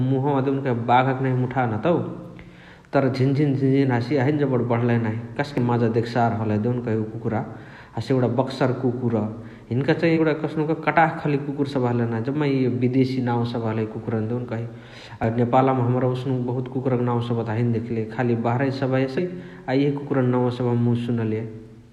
मुहावाअ देउकही बाघक नहिया मुठान हतउ तर झिन झिन हसिय हैने जबण बण्हलही नाही । कस्के माजा देगसार हलही नाही देउनकही उ कुकुरा । हसे एगुणा बक्सर कुकुर हिनिका चाइ एगुणा कसनुक कटाह खालीक कुकुर सबह हलही नाही । जम्मा इअ बिदेशी नाउ सबह हलइ इअ देउकही । अ नेपाल मा हमरा ओस्नुक बहुत कुकुरा क नाउ सबह त हैने देखले खाली बहरहिसे सबह एसइ । अ इहे कुकुरानी नौवा सबह मुइ सुनले ।